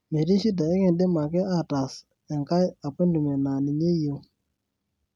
meeti shida ekindim ake ataas enkae appointment naa ninyhe iyieu